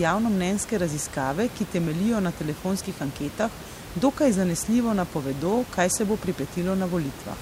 javnomnenjske raziskave, ki temeljijo na telefonskih anketah, dokaj zanesljivo napovedo, kaj se bo pripetilo na volitvah.